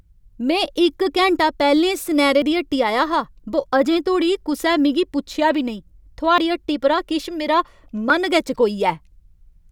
में इक घैंटा पैह्लें सनैरे दी हट्टी आया हा बो अजें धोड़ी कुसै मिगी पुच्छेआ बी नेईं। थुआढ़ी हट्टी परा किश मेरा मन गै चकोई 'आ ऐ।